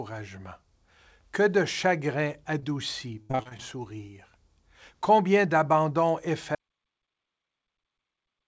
d'encouragement, que de chagrins adoucis par un sourire, combien d'abandons effacés